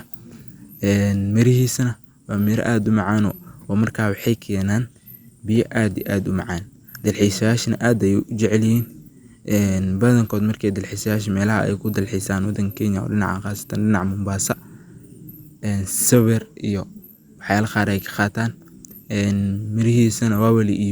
Mirihiisana waa mira aad u macaan oo oo marka waxay keenaan biya aad ii aad u macaan. Dalxiisayaashana aad ayuu u jaclihiin. Badankooda marka dalxiisayaasha meelaha ay ku dalxiisaan wadanka Kenya oo dhinacaan khaasatan dhinaca Mombasa, sawir iyo waxyaala qaar ai ka qaataan mirihiisana waaba la